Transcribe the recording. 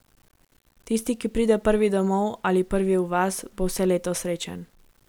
Tisti, ki pride prvi domov ali prvi v vas, bo vse leto srečen.